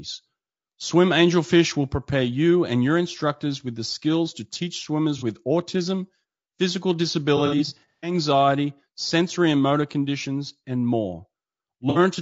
Swim Angelfish will prepare you and your instructors with the skills to teach swimmers with autism physical disabilities, anxiety, sensory and motor conditions, and more. Learn to